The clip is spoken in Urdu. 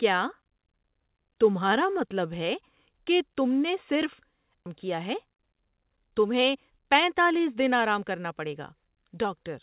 کیا تمہارا مطلب ہے کہ تم نے صرف کیا ہے؟ تمہیں پینتالیس دن آرام کرنا پڑے گا۔ (ڈاکٹر)